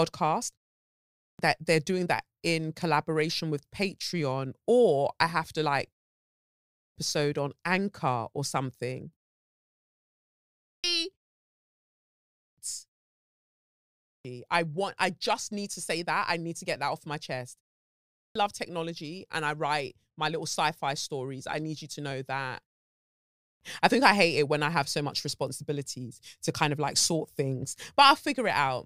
podcast. that they're doing that in collaboration with Patreon, or I have to like episode on Anchor or something. I hate I want, I just need to say that. I need to get that off my chest. love technology and I write my little sci fi stories, I need you to know that I think I hate it when I have so much responsibilities to kind of like sort things, but I'll figure it out.